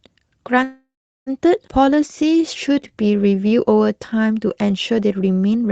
granted policies should be reviewed over time to ensure they remain